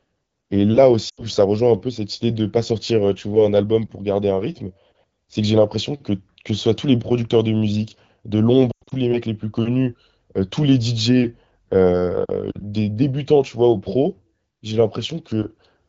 Et là aussi ça rejoint un peu cette idée de pas sortir, euh, tu vois, un album pour garder un rythme, c'est que j'ai l'impression que que ce soit tous les producteurs de musique, de l'ombre, tous les mecs les plus connus, euh, tous les DJ, euh, des débutants, tu vois, aux pros, j'ai l'impression que